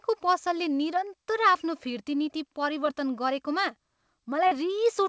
पसलले निरन्तर आफ्नो फिर्ती नीति परिवर्तन गरेकोमा मलाई रिस